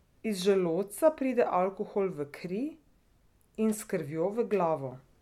Iz želodca pride alkohol v kri in s krvjo v glavo.